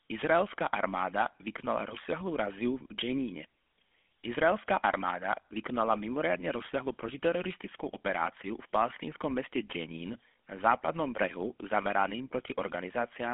Izraelská armáda vykonala rozsiahlú raziu v Dženíne. Izraelská armáda vykonala mimoriadne rozsiahlu protiteroristickú operáciu v palestínskom meste Dženín na západnom brehu zameraným proti organizáciám